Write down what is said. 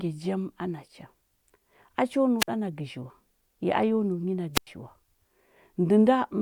ngya jam ana cha. A cho nəu ɗa gəzhi wa, ya a yo nəu nyi na gəzhi wa. Ndə nda